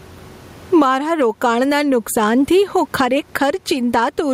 મારા રોકાણના નુકસાનથી હું ખરેખર ચિંતાતુર